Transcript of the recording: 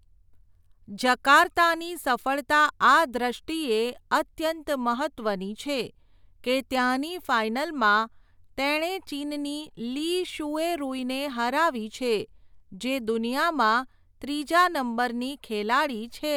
જકાર્તાની સફળતા આ દૃષ્ટિએ અત્યંત મહત્ત્વની છે, કે ત્યાંની ફાઈનલમાં તેણે ચીનની લી શૂએરૂઈને હરાવી છે, જે દુનિયામાં ત્રીજા નંબરની ખેલાડી છે.